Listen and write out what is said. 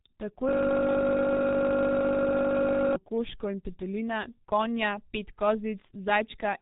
Tako kokoško in petelina, konja, pet kozic, zajčka